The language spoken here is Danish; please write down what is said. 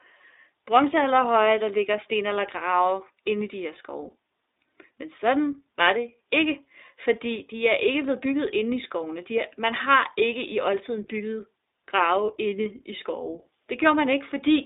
bronzealderhøje, der ligger stenaldergrave inde i de her skove. Men sådan var det ikke, fordi de er ikke blevet bygget inde i skovene. De er, man har ikke i oldtiden bygget grave inde i skove. Det gjorde man ikke, fordi